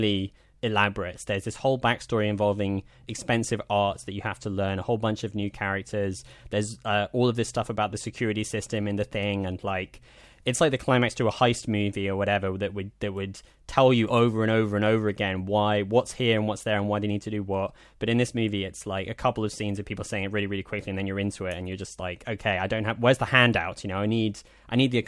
elaborate. There's this whole backstory involving expensive arts that you have to learn, a whole bunch of new characters. There's uh, all of this stuff about the security system in the thing, and like it's like the climax to a heist movie or whatever that would that would tell you over and over and over again why what's here and what's there and why they need to do what. But in this movie, it's like a couple of scenes of people saying it really really quickly, and then you're into it, and you're just like, okay, I don't have where's the handout? You know, I need I need the